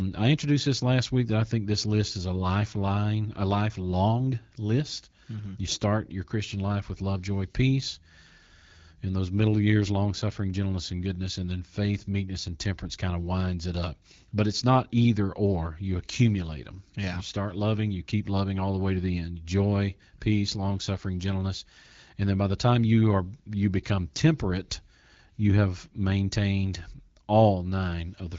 I introduced this last week that I think this list is a lifeline, a lifelong list. Mm-hmm. You start your Christian life with love, joy, peace. In those middle years, long suffering, gentleness, and goodness, and then faith, meekness, and temperance kind of winds it up. But it's not either or. You accumulate them. Yeah. You start loving, you keep loving all the way to the end. Joy, peace, long suffering, gentleness, and then by the time you are you become temperate, you have maintained all nine of the